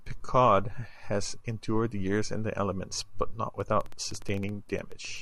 "Pequod" has endured the years and the elements, but not without sustaining damage.